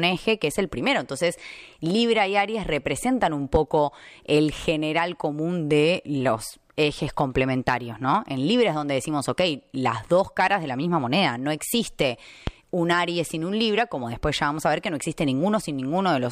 eje que es el primero. Entonces, Libra y Aries representan un poco el general común de los ejes complementarios, ¿no? En Libra es donde decimos, ok, las dos caras de la misma moneda, no existe un Aries sin un Libra, como después ya vamos a ver que no existe ninguno sin ninguno de los